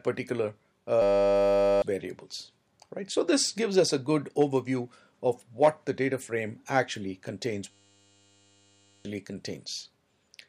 particular uh, variables right so this gives us a good overview of what the data frame actually contains actually contains